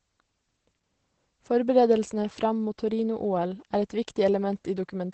Forberedelsene fram mot Torino-OL er et viktig element i dokumentaren.